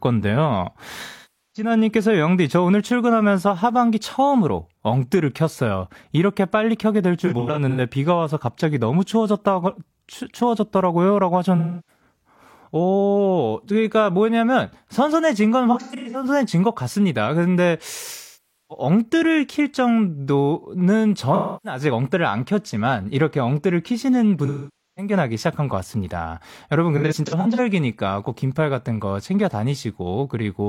건데요. 이진아님께서 영디, 저 오늘 출근하면서 하반기 처음으로 엉뜨를 켰어요. 이렇게 빨리 켜게 될 줄 몰랐는데 비가 와서 갑자기 너무 추워졌다, 추, 추워졌더라고요. 라고 하셨는데, 오, 그러니까 뭐냐면 선선해진 건 확실히 선선해진 것 같습니다. 근데, 엉뜨를 킬 정도는 저는 아직 엉뜨를 안 켰지만 이렇게 엉뜨를 키시는 생겨나기 시작한 것 같습니다. 여러분 근데 진짜 환절기니까 꼭 긴팔 같은 거 챙겨 다니시고 그리고